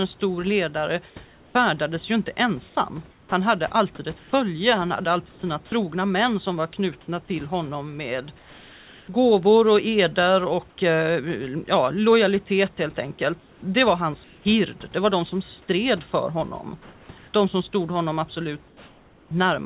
en stor ledare färdades ju inte ensam. Han hade alltid ett följe, han hade alltid sina trogna män som var knutna till honom med gåvor och eder och eh, ja, lojalitet helt enkelt. Det var hans hird, det var de som stred för honom. De som stod honom absolut